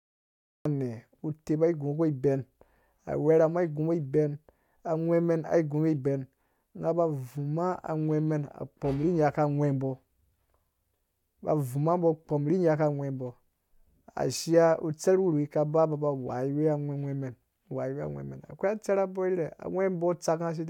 nɛ uteba uggu ko ibɛm angwemen ai gu mbo ibɛm angwemen ai gu mbo iben nga ba avuma agwemen akpon ru inyaka agwe mbo, ba vum mbo kpom ru nyaka agwembo ashia utserh wurhuwi kaba ba ba wai we agwemen, wai we agwemen akwei atserh abo irhirhe agwembo tsaknga zi